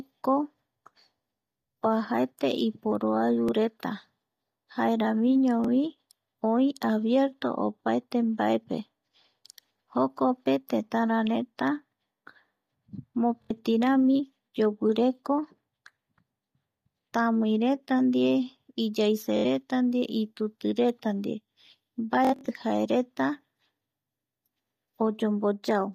jaeko oajaete iporoauiretaV jaeramiñovi oï abierto opaete mbaepe Vjokope tëtärareta mopetirami yoguireko (pausa)tamiireta ndie iyaisereta ndie itutireta ndie mbaeti jaereta (pausa)oyomboyao